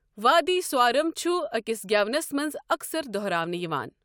وادی سوارم چھُ أکِس گٮ۪ونَس منٛز اَکثَر دہراونہٕ یِوان۔